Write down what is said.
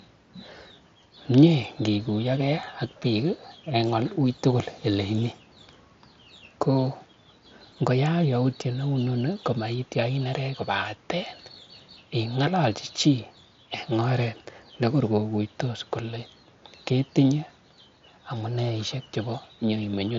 Mie ngikuyo ge ak biik en uitugul ole imi. Ko ngoyaak yautiet neu inoni komagityo inerech kobaten ingololchi chi enoret ne koi koguitos kole ketinye amuneishek chebo inyoimeny